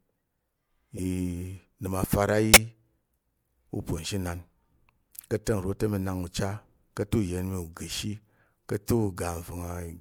i nəm afar a yi, ûponzhînan ka̱t te nro te mi nak ucha, ka̱t te uyen mi uga ishi ka̱t te uga nva̱ng a uga